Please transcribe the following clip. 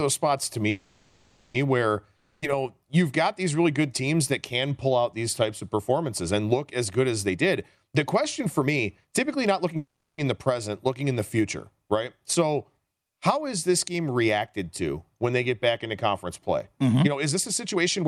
those spots to me where know you've got these really good teams that can pull out these types of performances and look as good as they did. The question for me, typically not looking in the present, looking in the future, right? So how is this game reacted to when they get back into conference play? Mm-hmm. You know, is this a situation